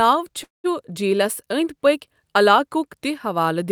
ناو چھ جھیٖلس أنٛدۍ پٔکۍ علاقک تہ حوالہٕ